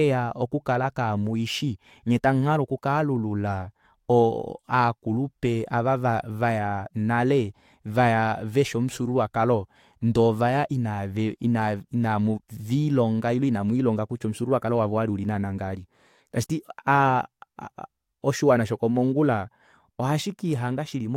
okukala kamuishi nyee tamuhale oku kaalulula oo akulupe ava vaya nale vaya veshi omufyuululwakalo ndee ovaya inamuviilonga ile inamwiilonga kutya omufyuululwakalo wavo owali uli naana ngahelipi tashiti aa oshiwana shokomongula ohashikihanga shili